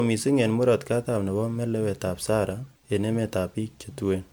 missing en Murot katam nebo melewetab Sahara en emetab bik che tuen.